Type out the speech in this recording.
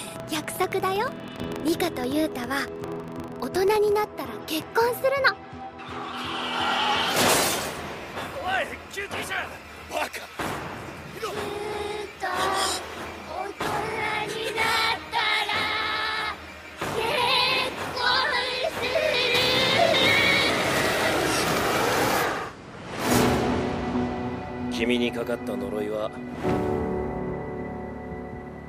約束だよミカとユータは大人になったら結婚するのおい救急車バカになったらする君にかかった呪いは